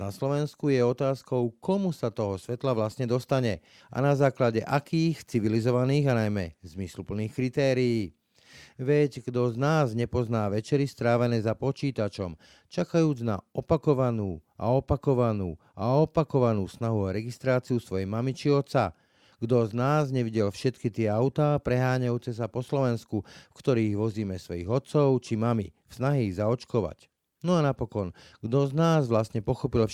na Slovensku je otázkou, komu sa toho svetla vlastne dostane a na základe akých civilizovaných a najmä zmysluplných kritérií. Veď kto z nás nepozná večery strávené za počítačom, čakajúc na opakovanú a opakovanú a opakovanú snahu o registráciu svojej mami či oca. Kto z nás nevidel všetky tie autá preháňajúce sa po Slovensku, v ktorých vozíme svojich otcov či mami v snahe ich zaočkovať? No a napokon, kto z nás vlastne pochopil